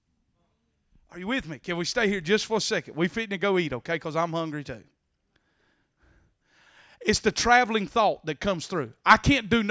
Are you with me? Can we stay here just for a second? We fitting to go eat, okay? Because I'm hungry too. It's the traveling thought that comes through. I can't do